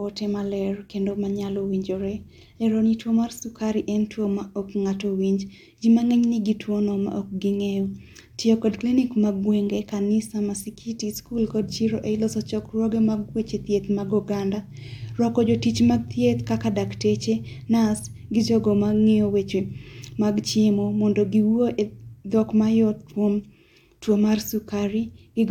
ote maler kendo ma nyalo winjore ero rito tuo sukari en tuo ma ng'ato ok winj, jii mang'eny nigi tuo no to ok gi ngeyo. Tiyo kod klinik mag gwenge, kanisa, msikiti, skul kod chiro ei loso chokruoge mag weche thieth mag oganda, rwako jotich mag thieth kaka dakteche, nurse[css] gi jogo mang'iyo weche mag chiemo mondo giwuo e dhok ma yot kuom tuo mar sukari. Gigo